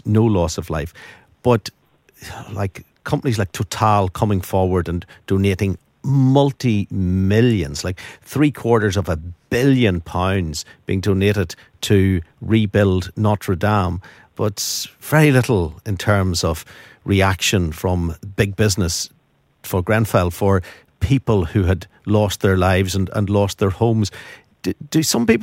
no loss of life. But like companies like Total coming forward and donating multi millions, like three quarters of a billion pounds being donated to rebuild Notre Dame, but very little in terms of reaction from big business for Grenfell, for people who had lost their lives and, and lost their homes. Do, do some people